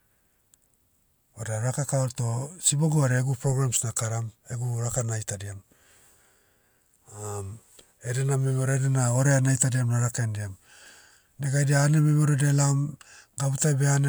vada raka kava toh, sibogu hari egu programs nakaram, egu raka naitadiam. edena memero edena orea naitadiam naraka hendiam. Negaidia ane memerodia elaom, gabu tai beanem,